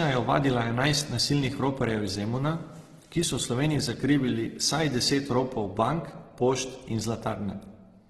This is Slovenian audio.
je ovadila enajst nasilnih roparjev iz Zemuna, ki so v Sloveniji zakrivili vsaj deset ropov bank, pošt in zlatarne.